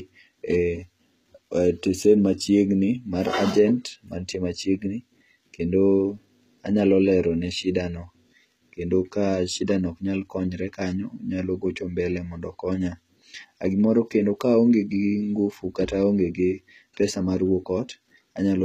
e tesen machiegni mar agent mantie machiegni kendoo anyalero ne shida no kendo ka shida no ok nyal konyre kanyo anyalo gocho mbele mondo okonya gimoro kendo kaonge gi ngufu kata aonge gi pesa anyalo